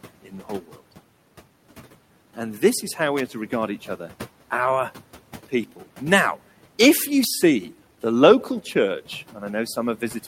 in the whole world. And this is how we are to regard each other, our people. Now, if you see the local church, and I know some are visiting,